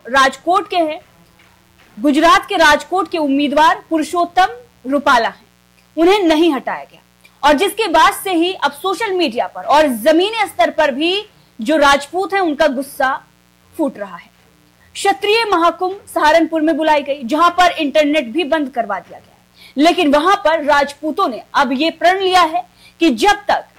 राजकोट के हैं गुजरात के राजकोट के उम्मीदवार पुरुषोत्तम रूपाला हैं उन्हें नहीं हटाया गया और जिसके बाद से ही अब सोशल मीडिया पर और जमीनी स्तर पर भी जो राजपूत हैं उनका गुस्सा फूट रहा है क्षत्रिय महाकुंभ सहारनपुर में बुलाई गई जहां पर इंटरनेट भी बंद करवा दिया गया है लेकिन वहां पर राजपूतों ने अब ये प्रण लिया है कि जब तक